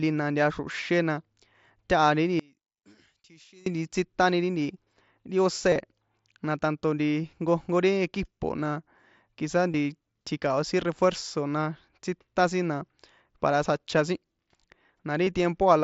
na de a xro̱xé na táha ri nti tjhixini ri tsítani ri ósé na tanto nti nkojnko ri equipo na quizás tji̱kao̱ sin refuerzo̱ na tsítan sin na para tsjacha sin na ri tiempo a